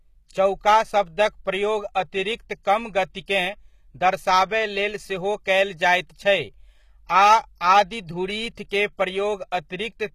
चौका शब्दक प्रयोग अतिरिक्त कम गतिकेँ दर्शाबय लेल सेहो कयल जाइत छै आ आदि धुरीथ के प्रयोग अतिरिक्त